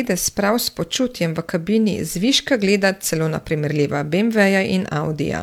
prav s počutjem v kabini zviška gleda celo na primerljiva beemveja in audija.